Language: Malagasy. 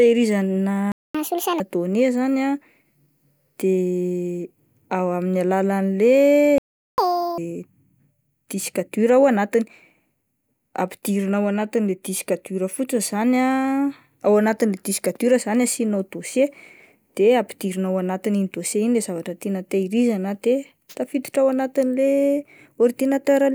fitehirizana solosaina donné zany ah de ao-amin'ny alalan'le disque dur ao anatiny, ampidirina ao anatin'le disque dur fotsiny zany ah, ao anatin'ilay disque dur zany ah asianao dossier de ampidirina ao anatin'iny dossier iny le zavatra tianao tehirizina de tafiditra ao anatin'le ordinatera